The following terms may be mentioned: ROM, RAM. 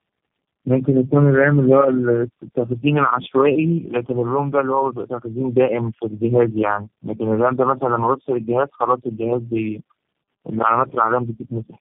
ممكن يكون الرام اللي هو التخزين العشوائي لكن الروم ده اللي هو بيبقى تخزين دائم في الجهاز يعني لكن الرام ده مثلا لما بفصل الجهاز خلاص الجهاز بي... المعلومات اللي على الرام دي بتتمسح